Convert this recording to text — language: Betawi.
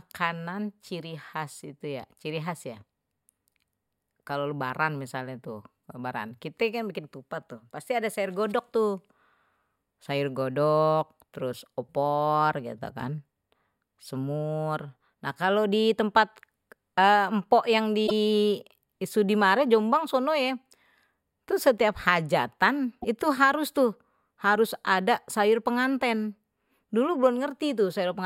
makanan ciri khas itu ya ciri khas ya, kalau lebaran misalnya tuh lebaran, kite kan bikin ketupat tuh, pasti ada sayur godog tuh, opor gitu kan, semur, nah kalau di tempat empok yang di sudimara jombang sono ye, setiap hajatan itu harus tuh harus ada sayur penganten, dulu belum ngerti itu saya